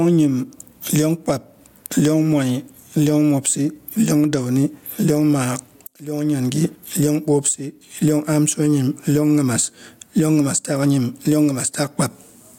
nyim, iyong kpab, iyon mwoi, iyong dauni, iyong maak, iyong nyangi, iyong bwopsi, iyong amsonyim, iyong nyimas, iyon nyimas taak nyim, iyong nyimas taak kpap